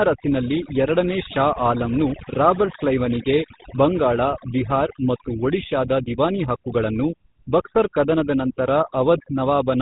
ಬನಾರಸ್ಸಿನಲ್ಲಿ ಎರಡನೇ ಷಾ ಆಲಂನು ರಾಬರ್ಟ್ ಕ್ಲೈವನಿಗೆ, ಬಂಗಾಳ, ಬಿಹಾರ್ ಮತ್ತು ಒಡಿಶಾದ ದಿವಾನಿ ಹಕ್ಕುಗಳನ್ನು, ಬಕ್ಸರ್ ಕದನದ ನಂತರ ಅವಧ್ ನವಾಬನ